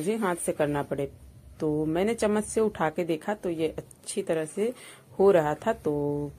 मुझे हाथ से करना पड़े तो मैंने चम्मच से उठा के देखा तो ये अच्छी तरह से हो रहा था तो